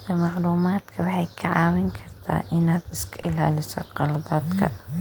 macluumaadka waxay kaa caawin kartaa inaad iska ilaaliso khaladaadka.